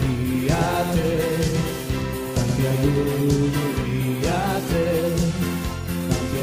a te, tanti auguri a te, tanti